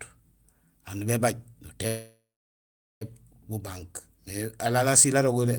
aan bébaaj nutééb bu banque. Mais alaal asiil arogolaal